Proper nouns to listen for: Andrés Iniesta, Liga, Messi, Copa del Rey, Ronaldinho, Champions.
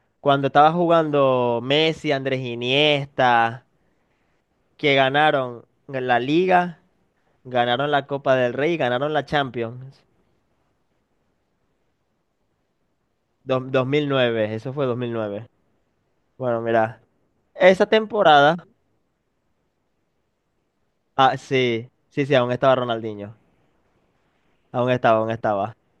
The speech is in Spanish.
cuando estaba jugando Messi, Andrés Iniesta, que ganaron la Liga, ganaron la Copa del Rey, y ganaron la Champions. Do- Dos- mil nueve eso fue dos mil nueve Bueno, mira, esa temporada, ah, sí, sí, sí, aún estaba Ronaldinho, aún estaba, aún estaba.